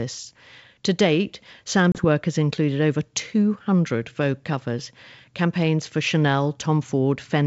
artists. To date, Sam's work has included over 200 Vogue covers, campaigns for Chanel, Tom Ford, Fendi,